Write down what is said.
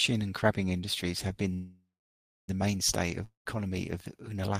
Fishing and crabbing industries have been the mainstay of economy of Unalaska